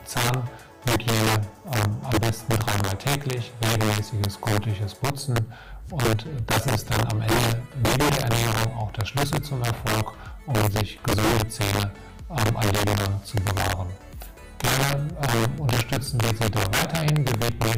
Zahnhygiene ähm, am besten dreimal täglich, regelmäßiges gründliches Putzen und das ist dann am Ende neben der Ernährung auch der Schlüssel zum Erfolg, um sich gesunde Zähne ein Leben lang zu bewahren. Gerne ähm, unterstützen wir Sie da weiterhin. Wir bieten eben